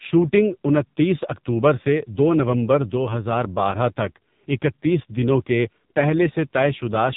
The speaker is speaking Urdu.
شوٹنگ انتیس اکتوبر سے دو نومبر دو ہزار بارہ تک اکتیس دنوں کے پہلے سے طے شدہ